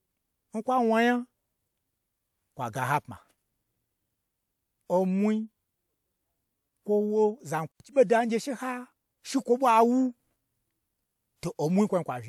n kwa wna nya kwa ga hapma, omwui, kwo wo zan kwochi ɓoda n gye sheha shi kwoɓwa nwu, to omwui, koin, kwa uyi